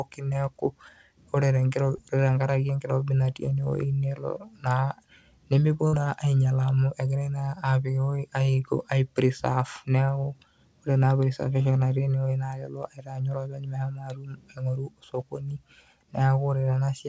pooki neeku egirai ai preserve neeku